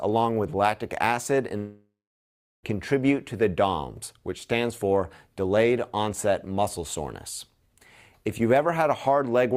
along with lactic acid and contribute to the DOMS, which stands for Delayed Onset Muscle Soreness. If you've ever had a hard leg